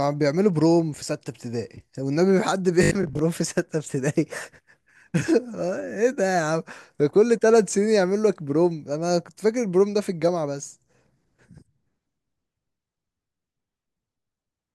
عم بيعملوا بروم في ستة ابتدائي والنبي في حد بيعمل بروم في ستة ابتدائي آه، ايه ده يا عم كل ثلاث سنين يعمل لك بروم انا كنت فاكر البروم ده في الجامعة بس